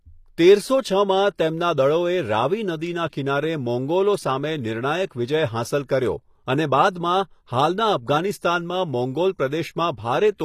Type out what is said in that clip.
તેરસો છ માં, તેમના દળોએ રાવી નદીના કિનારે મોંગોલો સામે નિર્ણાયક વિજય હાંસલ કર્યો અને બાદમાં હાલનાં અફઘાનિસ્તાનમાં મોંગોલ પ્રદેશોમાં ભારે